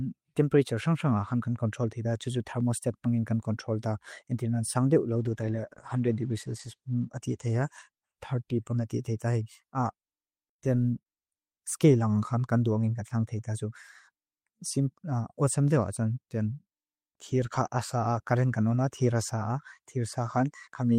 Tír ká ásá á karenganóná tír ásá á, tír sá xan kámi